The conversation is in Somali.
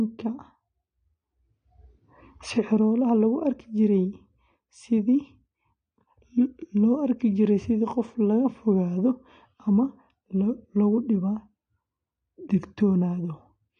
Soomaalida, sixiroolaha lagu arki jiray sidii qof laga fogaado.